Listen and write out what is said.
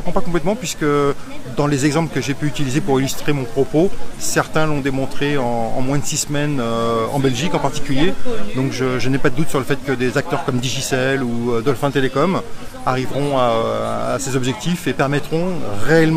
pas complètement puisque dans les exemples que j'ai pu utiliser pour illustrer mon propos, certains l'ont démontré en, moins de six semaines euh, en Belgique en particulier. Donc je, n'ai pas de doute sur le fait que des acteurs comme Digicel ou euh, Dolphin Telecom arriveront à, ces objectifs et permettront réellement